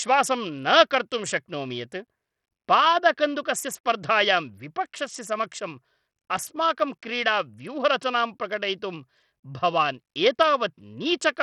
विश्वासं न कर्तुं शक्नोमि यत् पादकन्दुकस्य स्पर्धायां विपक्षस्य समक्षम् अस्माकं क्रीडाव्यूहरचनां प्रकटयितुं भवान् एतावत्